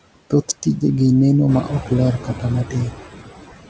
thoth tijegi neno ma ok ler kata matin